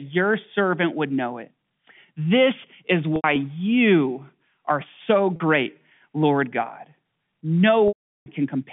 your servant would know it. This is why you are so great, Lord God. No can